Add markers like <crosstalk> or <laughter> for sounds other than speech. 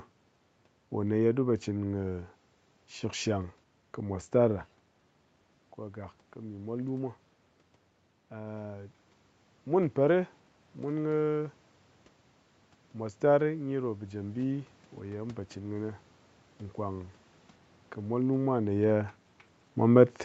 ko ma ye ɗu po ji chin shikshang kɨ mwos tar ɗa ko gak kɨ mi mwalɗu mwa. <hesitation> mun par ri mun kɨ-kɨ mwos tar gyi ɗo bijim bii ko yo mun po chin kɨni kwang kɨ mwa nu mwa ma ye mwa mat